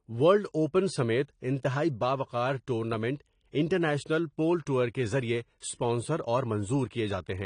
World open سمیت انتہائی باوقار ٹورنامنٹ انٹرنیشنل پول ٹور کے ذریعے سپانسر اور منظور کیے جاتے ہیں۔